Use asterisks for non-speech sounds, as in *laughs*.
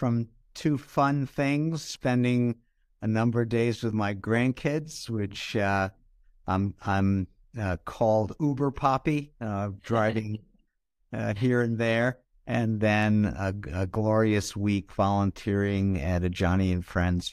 from two fun things, spending a number of days with my grandkids, which uh, I'm I'm uh, called Uber Poppy, uh, driving *laughs* uh, here and there, and then a, a, glorious week volunteering at a Joni and Friends